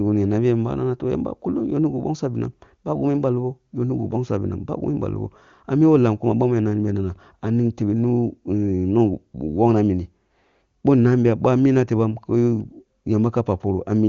toh nabi yamba na yamba yoh nigi gbonsoh ba gimin baliboh yoh nigi nbonsoh ah benam ba gimin baliboh yoni gi nbonsoh ah benam ba gimin baliboh ah mi woh lam kuma min yiri nabiya nana ba ning tebe nu gi nu gi wokna mini bon nam̍biya ka naina tebaam ki ku yamba ka pak poroh ah mi